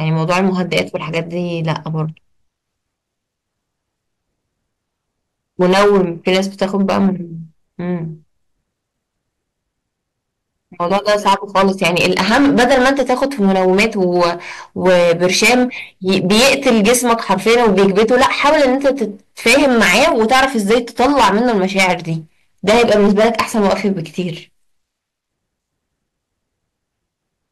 يعني موضوع المهدئات والحاجات دي لا برضو منوم في ناس بتاخد بقى منوم مم. الموضوع ده صعب خالص يعني الاهم بدل ما انت تاخد في منومات و... وبرشام ي- بيقتل جسمك حرفيا وبيكبته لا حاول ان انت تتفاهم معاه وتعرف ازاي تطلع منه المشاعر دي ده هيبقى بالنسبة لك احسن وقفة بكتير